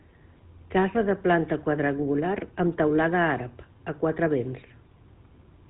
Casa de planta quadrangular amb teulada àrab, a quatre vents.